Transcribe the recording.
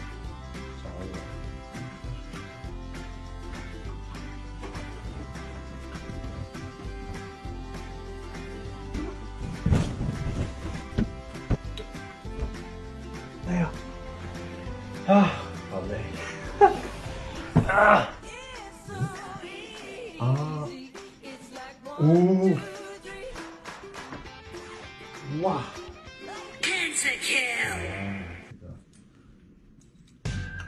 Ah. Ah. Ooh. Wow.